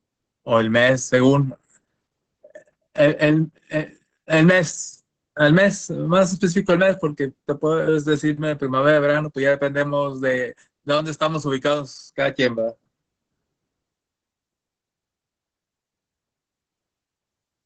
O el mes, según. El, el, el- el mes, el mes, más específico el mes, porque te puedes decirme primavera, verano, pues ya dependemos de, de dónde estamos ubicados cada quien, va.